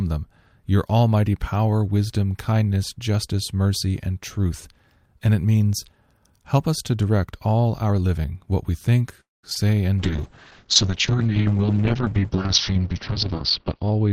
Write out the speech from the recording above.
them, your almighty power, wisdom, kindness, justice, mercy, and truth. And it means, Help us to direct all our living, what we think, say, and do, so that your name will never be blasphemed because of us, but always